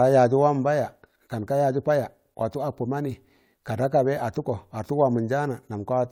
yazọ wam paya, kan ka yazọ paya watụ appọ manị, ka da kabaị atụkọ atụk wa mọ njaana, nam ka watụ